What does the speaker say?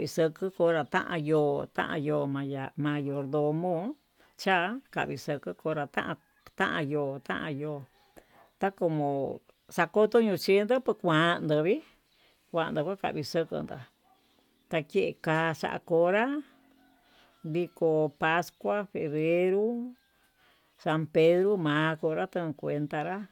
cho'o takuenta xa'a yo kuan ma'a yo mayordomo cha kavixato konrá cha'a, tanyo tanyo takomo akondo nuu chendó kuu kuando vii kuando ko'o kavixon toká takikaxa konrá vko paskua febrero, san pedro ma'a kokanrá tankuenta nrá